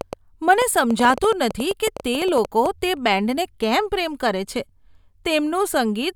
મને સમજાતું નથી કે લોકો તે બેન્ડને કેમ પ્રેમ કરે છે. તેમનું સંગીત